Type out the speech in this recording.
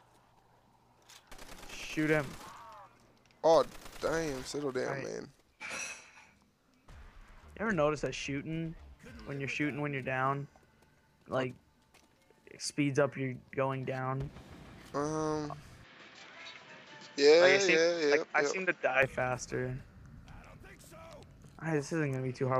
Shoot him. Oh damn! Settle down, right. man. You ever notice that shooting when you're shooting when you're down, like speeds up your going down. Um. Yeah, like I seem, yeah, yeah, like I seem to die faster. I don't think so. this isn't gonna be too hard